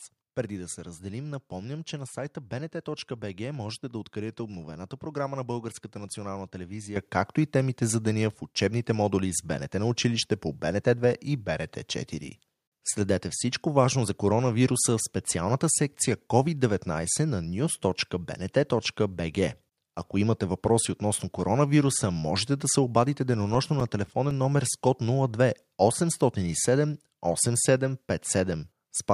Преди да се разделим, напомням, че на сайта bnt.bg можете да откриете обновената програма на Българската национална телевизия, както и темите за деня в учебните модули с БНТ на училище по БНТ 2 и БНТ 4. Следете всичко важно за коронавируса в специалната секция COVID-19 на news.bnt.bg. Ако имате въпроси относно коронавируса, можете да се обадите денонощно на телефонен номер с код 02 807 8757.